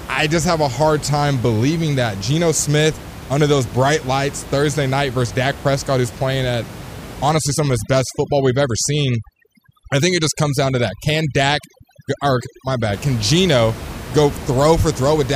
I just have a hard time believing that Geno Smith under those bright lights Thursday night versus Dak Prescott, who's playing at honestly some of his best football we've ever seen. I think it just comes down to that. Can Dak, or my bad, can Geno go throw for throw with